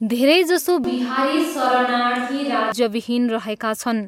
धेरैजसो बिहारी शरणार्थी राज्यविहीन रहेका छन्।